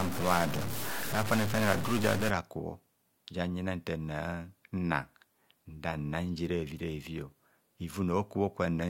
pa bha don rafane fane radu ja dara kubho jan hina ntar nanna ndannan je ravi ravio ovunne hokubho kwana